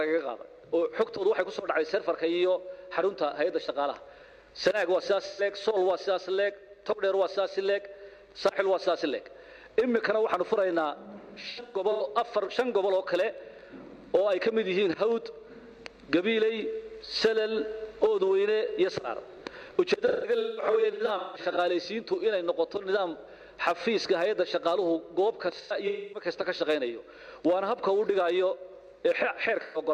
lagaga qaaday oo xogtooda waxay ku soo dhacday serfarka iyo xarunta hay-adda shaqaalaha sanaag waa sidaasi leeg sool waa sidaasi leeg towdheer waa sidaasi leeg saaxil waa sidaasi leeg iminkana waxaanu furaynaa shan gobol afar shan gobol oo kale oo ay ka mid yihiin hawd gabiiley salal oodweyne iyo saar ujeeddada laga leeyahy waxa weeye nidaamka shaqaalaysiintu inay noqoto nidaam xafiiska hay-adda shaqaaluhu goob kasta iyo degmo kasta ka shaqaynayo waana habka uu dhigayo xeerkani